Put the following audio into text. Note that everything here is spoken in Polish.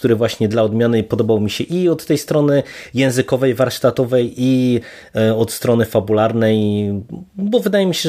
który właśnie dla odmiany podobał mi się i od tej strony językowej, warsztatowej i od strony fabularnej, bo wydaje mi się,